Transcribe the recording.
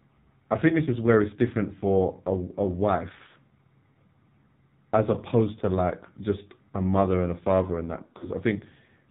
I think this is where it's different for a, a wife as opposed to like just a mother and a father and that because I think